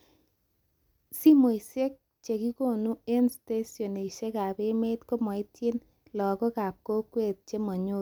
Somoishek chekikonu eng stationishekab emet komaitini lagukab kokwet chemanyoru